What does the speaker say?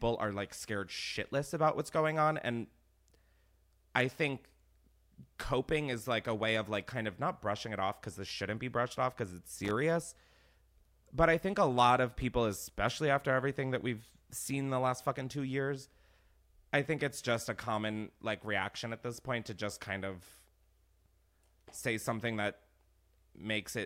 are like scared shitless about what's going on, and I think coping is like a way of like kind of not brushing it off because this shouldn't be brushed off because it's serious, but I think a lot of people, especially after everything that we've seen the last fucking two years, I think it's just a common like reaction at this point to just kind of say something that makes it